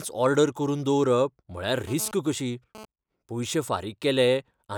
Order करून दवरप म्हळ्यार रिस्क कशी. पयशे फारीक केले